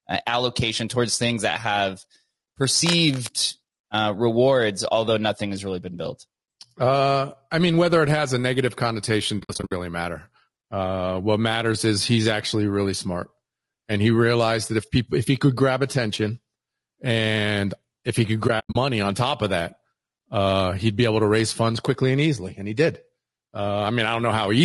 uh, allocation towards things that have perceived uh, rewards, although nothing has really been built? Uh, I mean, whether it has a negative connotation doesn't really matter. Uh, what matters is he's actually really smart and he realized that if people if he could grab attention and if he could grab money on top of that uh, he'd be able to raise funds quickly and easily and he did uh, i mean i don't know how